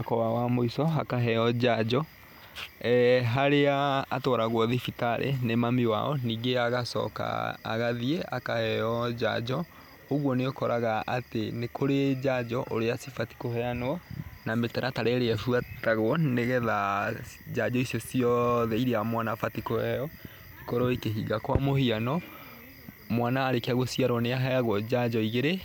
wakwa wa mũico akaheo njanjo harĩa atwaragwo thibitarĩ nĩ mami wao. Ningĩ agacoka agathiĩ akaheo njanjo ũguo nĩ ũkoraga atĩ nĩ kũrĩ njanjo ũrĩ cibatiĩ kũheanwo na mĩtaratara ĩrĩa ĩbuatagwo nĩ getha njanjo icio ciothe iria mwana abatiĩ kũheo ikorwo ikĩhinga. Kwa mũhiano mwana arĩkia gũciarwo nĩ aheagwo njanjo igĩrĩ